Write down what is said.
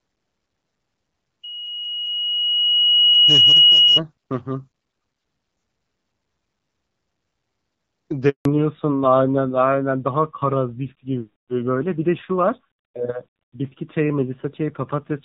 Demliyorsun aynen aynen daha kara zift gibi böyle. Bir de şu var. e, bitki çayı, melisa çayı, papatya